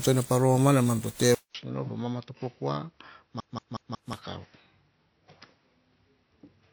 en pa romama e mam to tevos ne noma pa vamatopo kua, ma vakav.